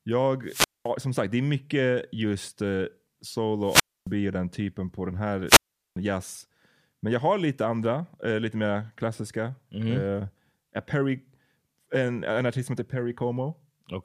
jag har, som sagt, det är mycket just uh, eh, soul R&B och den typen på den här jazz. Yes. Men jag har lite andra, uh, lite mer klassiska. Mm. Uh, Perry, en, en artist som heter Perry Como. Okej.